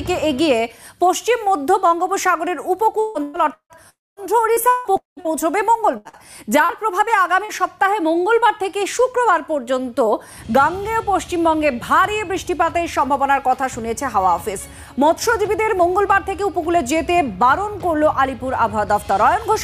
দিকে এগিয়ে পশ্চিম মধ্য বঙ্গোপসাগরের উপকূল অঞ্চল অর্থাৎ অন্ধ্র ওড়িশা উপকূলে পৌঁছবে মঙ্গলবার যার প্রভাবে আগামী সপ্তাহে মঙ্গলবার থেকে শুক্রবার পর্যন্ত গাঙ্গেয় পশ্চিমবঙ্গে ভারী বৃষ্টিপাতের সম্ভাবনার কথা শুনেছে হাওয়া অফিস মৎস্যজীবীদের মঙ্গলবার থেকে উপকূলে যেতে বারণ করলো আলিপুর আবহাওয়া দফতর অয়ন ঘোষাল